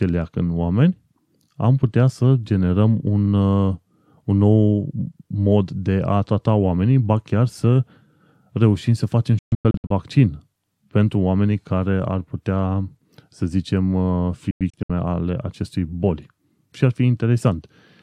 celiac în oameni, am putea să generăm un, uh, un nou mod de a trata oamenii, ba chiar să reușim să facem și un fel de vaccin pentru oamenii care ar putea, să zicem, uh, fi victime ale acestui boli. Și ar fi interesant.